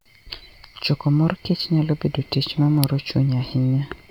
Choko mor kich nyalo bedo tich mamoro chuny ahinya.